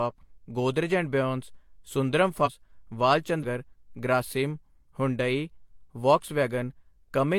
Godrej and Boyce, Sundaram Walchandnagar, Grasim, Hyundai, Volkswagen, Cummins